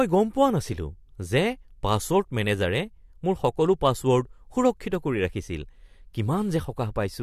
গম পোৱা নাছিলো যে পাছৱৰ্ড মেনেজাৰে মোৰ সকলো পাছৱৰ্ড সুৰক্ষিত কৰি ৰাখিছিল। কিমান যে সকাহ পাইছোঁ!